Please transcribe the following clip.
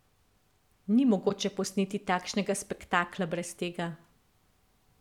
Ni mogoče posneti takšnega spektakla brez tega.